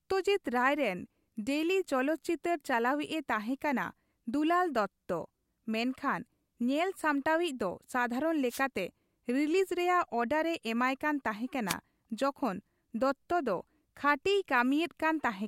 ᱥᱚᱛᱛᱚᱡᱤᱛ ᱨᱟᱭ ᱨᱮᱱ ᱰᱮᱭᱞᱤ ᱪᱚᱞᱚᱛ ᱪᱤᱛᱟᱹᱨ ᱪᱟᱞᱟᱣᱤᱡᱼᱮ ᱛᱟᱦᱮᱸᱠᱟᱱᱟ ᱫᱩᱞᱟᱞ ᱫᱚᱛᱛᱚ, ᱢᱮᱱ ᱠᱷᱟᱱ ᱧᱮᱞ ᱥᱟᱢᱴᱟᱣᱤᱡ ᱫᱚ ᱥᱟᱫᱷᱟᱨᱚᱱ ᱞᱮᱠᱟᱛᱮ ᱨᱤᱞᱤᱡ ᱨᱮᱭᱟᱜ ᱚᱨᱰᱟᱨᱼᱮ ᱮᱢᱟᱭᱠᱟᱱ ᱛᱟᱦᱮᱸᱠᱟᱱᱟ ᱡᱚᱠᱷᱚᱱ ᱫᱚᱛᱛᱚ ᱫᱚ ᱠᱷᱟᱹᱴᱤᱭ ᱠᱟᱹᱢᱤᱭᱮᱫ ᱠᱟᱱ